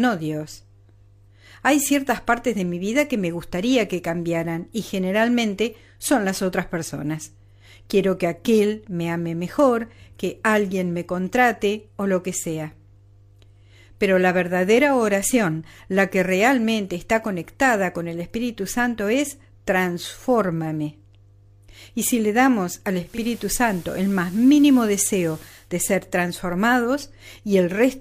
no Dios. Hay ciertas partes de mi vida que me gustaría que cambiaran y generalmente son las otras personas. Quiero que aquel me ame mejor, que alguien me contrate o lo que sea. Pero la verdadera oración, la que realmente está conectada con el Espíritu Santo es transfórmame. Y si le damos al Espíritu Santo el más mínimo deseo de ser transformados y el resto